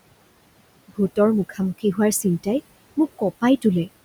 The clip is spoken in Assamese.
ভূতৰ মুখামুখি হোৱাৰ চিন্তাই মোক কঁপাই তোলে।